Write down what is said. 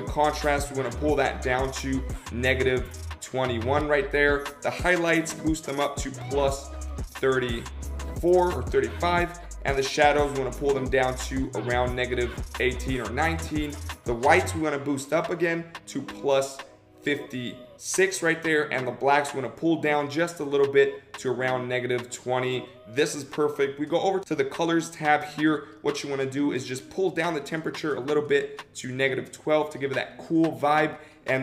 contrast, we wanna pull that down to negative 21 right there. The highlights, boost them up to plus 34 or 35 and the shadows, we wanna pull them down to around negative 18 or 19. The whites, we wanna boost up again to plus 56 right there, and the blacks, we're gonna pull down just a little bit to around negative 20. This is perfect. We go over to the colors tab here. What you wanna do is just pull down the temperature a little bit to negative 12 to give it that cool vibe. And